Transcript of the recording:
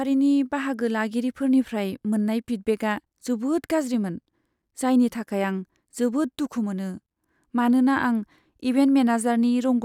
बाहागो लागिरिफोरनिफ्राय मोन्नाय फिडबेकआ जोबोद गाज्रिमोन, जायनि थाखाय आं जोबोद दुखु मोनो, मानोना आं इभेन्ट मेनेजारनि